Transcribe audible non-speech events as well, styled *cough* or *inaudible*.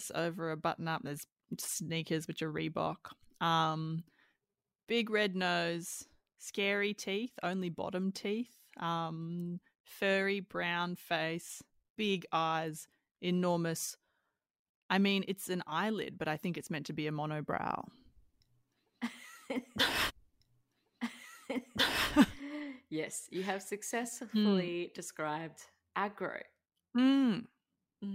over a button up. There's sneakers, which are Reebok. Um, big red nose, scary teeth, only bottom teeth, um, furry brown face, big eyes, enormous. I mean, it's an eyelid, but I think it's meant to be a monobrow. *laughs* yes, you have hmm. successfully mm. described Agro. Mm.